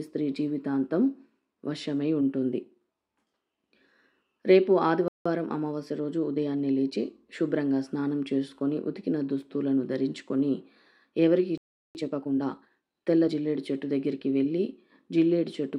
స్త్రీ జీవితాంతం వశమై ఉంటుంది రేపు ఆదివారం అమావాస్య రోజు ఉదయాన్నే లేచి శుభ్రంగా స్నానం చేసుకొని ఉతికిన దుస్తులను ధరించుకొని ఎవరికీ చెప్పకుండా తెల్ల జిల్లేడు చెట్టు దగ్గరికి వెళ్ళి జిల్లేడు చెట్టుకు